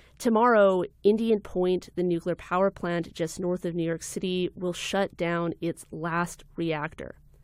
Tomorrow, Indian Point, the nuclear power plant just north of New York City, will shut down its last reactor.